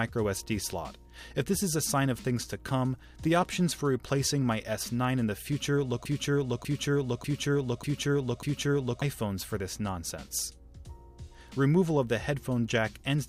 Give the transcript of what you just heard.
microSD slot. If this is a sign of things to come, the options for replacing my S9 in the future look iPhones for this nonsense. Removal of the headphone jack ends